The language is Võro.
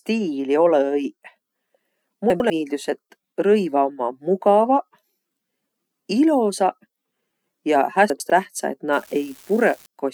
stiili olõ-iq. Mullõ miildüs, et rõivaq ommaq mugavaq, ilosaq ja häste tähtsä, et nääq ei purõq